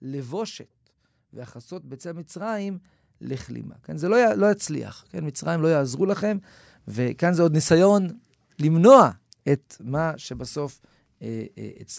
לבושת, והחסות בצע מצרים לכלימה. כן, זה לא, י... לא יצליח, כן? מצרים לא יעזרו לכם, וכאן זה עוד ניסיון למנוע את מה שבסוף אה, אה,